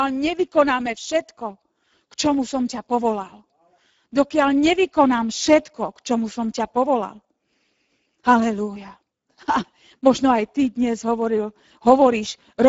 nevykonáme všetko, k čomu som ťa povolal. Dokiaľ nevykonám všetko, k čomu som ťa povolal. Halelúja. Ha, možno aj ty dnes hovoril, hovoríš